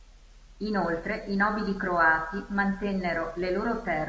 Inoltre, i nobili croati mantennero le loro